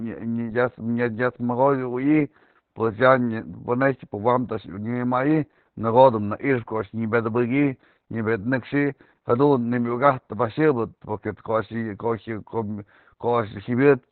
nyatat'skë mëkowëyi, pues ya pëneyjtë pëwamtë a'ax du nya nëmayi'i në ko'o du na i'ixëp nya padupëkyë, nyëmët nëkxi'i jadun nëmyukëka'apëp a'ax yëbë, porque ko'o a'ax jyamyëd